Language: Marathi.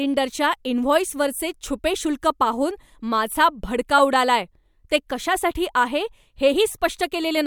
सिलिंडरच्या इनव्हॉइसवरचे छुपे शुल्क पाहून माझा भडका उडालाय, ते कशासाठी आहे हेही स्पष्ट केलेले